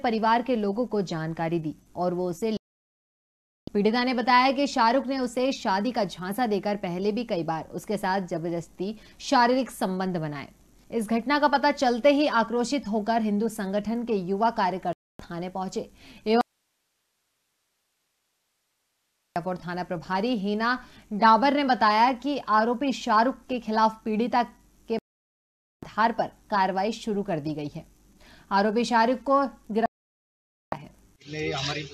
परिवार के लोगों को जानकारी दी और वो उसे पीड़िता ने बताया कि शाहरुख ने उसे शादी का झांसा देकर पहले भी कई बार उसके साथ जबरदस्ती शारीरिक संबंध बनाए इस घटना का पता चलते ही आक्रोशित होकर हिंदू संगठन के युवा कार्यकर्ता थाने पहुंचे एवं कांटापुर थाना प्रभारी हीना डाबर ने बताया कि आरोपी शाहरुख के खिलाफ पीड़िता के आधार पर कार्रवाई शुरू कर दी गई है आरोपी शाहरुख को गिरफ्तार है ने हमारी